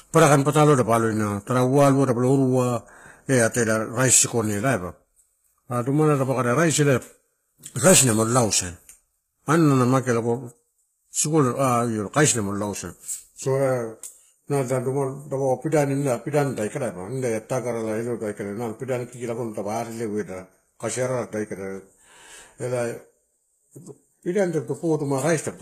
paparakain pataloai uwaluai dapa lo irua eh atela raisi sikonela. Are domalai kada raisi kaisina, molo lausai, so eh domala ela pidanidu ta aikala kasi pidanida aikala nida ia tatagurala pidanida aikala aiba nalo pidani kiki lago dapa ari leleueda kasiarada aikala piol, pidani tape to podo ma raisi dapo